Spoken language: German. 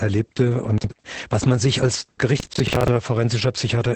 erlebte. Und was man sich als Gerichtspsychiater, forensischer Psychiater